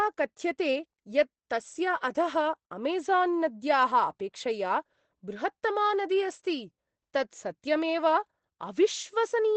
कथ्यते यत् तस्य अधः अमेज़ान्नद्याः अपेक्षया बृहत्तमा नदी अस्ति । तत् सत्यमेव अविश्वसनीयम्!